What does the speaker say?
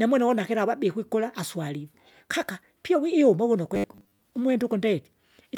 namwene ona kilawu abie kwikula kwikula aswalile, kaka piu wiyuma uvunu kwiku, umwenda ukundeti,